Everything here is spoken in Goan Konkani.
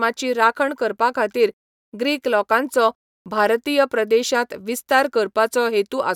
धर्माची राखण करपाखातीर ग्रीक लोकांचो भारतीय प्रदेशांत विस्तार करपाचो हेतू आसूं